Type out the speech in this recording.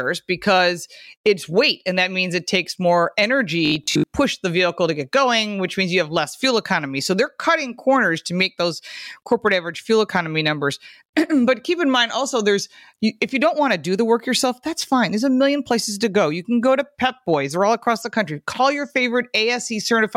because it's weight, and that means it takes more energy to push the vehicle to get going, which means you have less fuel economy. So they're cutting corners to make those corporate average fuel economy numbers. but keep in mind also, there's you, if you don't want to do the work yourself, that's fine. There's a million places to go. You can go to Pep Boys, they're all across the country. Call your favorite ASE certified